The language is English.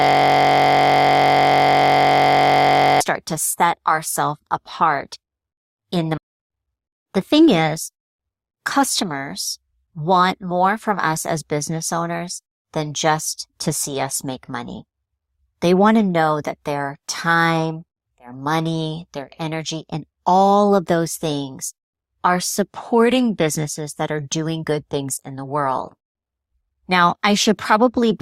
start to set ourselves apart in the The thing is, customers want more from us as business owners than just to see us make money. They want to know that their time, their money, their energy, and all of those things are supporting businesses that are doing good things in the world. Now, I should probably